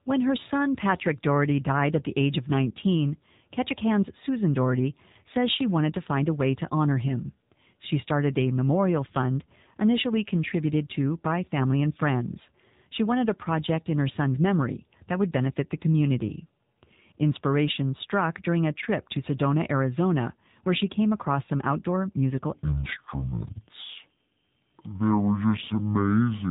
When her son Patrick Doherty died at the age of 19, Ketchikan's Susan Doherty says she wanted to find a way to honor him. She started a memorial fund, initially contributed to by family and friends. She wanted a project in her son's memory that would benefit the community. Inspiration struck during a trip to Sedona, Arizona, where she came across some outdoor musical instruments. They were just amazing.